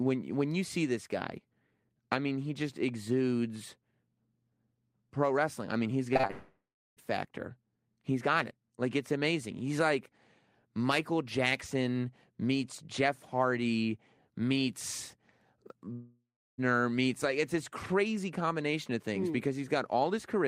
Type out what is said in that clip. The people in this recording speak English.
when when you see this guy, I mean, he just exudes pro wrestling. I mean, he's got factor. He's got it. Like it's amazing. He's like Michael Jackson meets Jeff Hardy meets Brock Lesnar meets like it's this crazy combination of things mm. because he's got all this